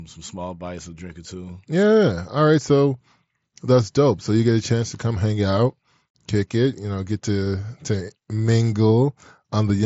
some small bites, a drink or two. Yeah. All right. So that's dope. So you get a chance to come hang out, kick it. You know, get to to mingle on the